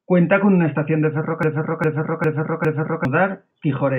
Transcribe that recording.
Cuenta con una estación de ferrocarril Krasnodar-Tijoretsk.